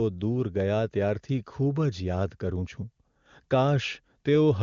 દૂર ગયા ત્યારથી ખૂબ જ યાદ કરું છું. કાશ, તેઓ